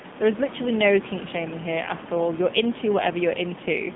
There is literally no kink shaming here at all. You're into whatever you're into.